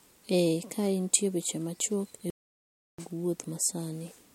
Ee, kae nitie weche machuok e wuoth masani: